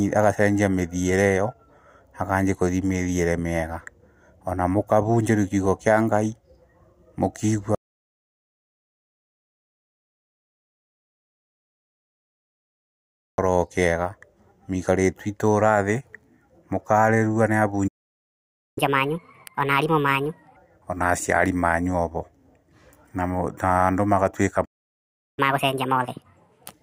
agacenjia mĩthiĩre ĩyo, akaanji kũthii mĩthiĩre mĩega ona mũkavũnjĩrio kiugo kĩa Ngai mũkiigua nĩgĩkoragwo kĩega mũikarĩtuo itũũra thĩ mũkarĩrua nĩ abunjia manyu, ona aarimũ manyu, ona aciari manyu ovo, na andũ magatuĩka ma gũcenjia moothe.